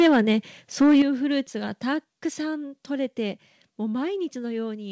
ではねそういうフルーツがたくさん取れてもう毎日のように